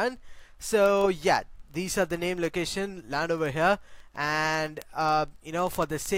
done. So yeah, these are the name location land over here and uh, you know for the sake